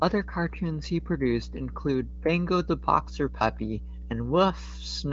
Other cartoons he produced include "Bengo the Boxer puppy" and "Wuff,